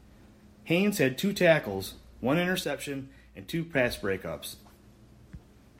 Haynes had two tackles, one interception, and two pass breakups.